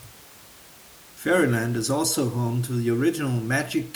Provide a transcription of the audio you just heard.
Fairyland is also home to the original "Magic